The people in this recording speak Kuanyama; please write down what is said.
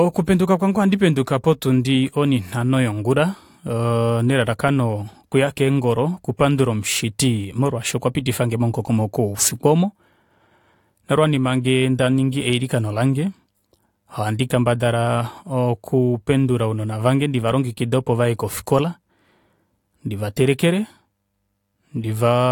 Okupenduka kwange ohandi penduka potundi onhinano yongula nelalakano okuya keengolo okupandula omushiti molwaashi okwapitifange momukokomoko woufiku oomo nolwanima ngee ndaningi eilikano lange ohandi kendabala oku pendula ounona vange ndivalongekide opo vaye kofikola handi vatelekele handi